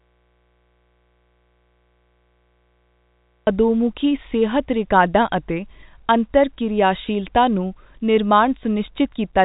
ਅਧੋਮੁਖੀ ਸਿਹਤ ਰਿਕਾਰਡਾਂ ਅਤੇ ਅੰਤਰ ਕਿਰਿਆਸ਼ੀਲਤਾ ਨੂੰ ਨਿਰਮਾਣ ਸੁਨਿਸ਼ਚਿਤ ਕੀਤਾ